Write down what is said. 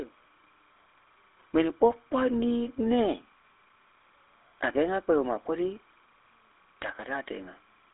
M̀ɛnii kpɔ́ kpɔɔi lîi-nɛ̃ɛ a gɛɛ ŋa kpɛlɛɛ woo maa kɔrii da ká tí a tɛɛ-ŋa